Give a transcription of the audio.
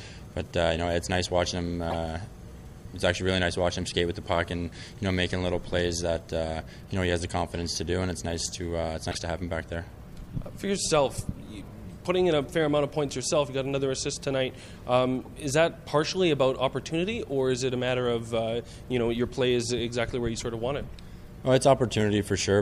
But uh, you know, it's nice watching him it's actually really nice watching him skate with the puck and you know making little plays that uh, you know he has the confidence to do, and it's nice to uh, it's nice to have him back there. For yourself, putting in a fair amount of points yourself, you got another assist tonight. Um, is that partially about opportunity, or is it a matter of uh, you know your play is exactly where you sort of want it? Well, it's opportunity for sure,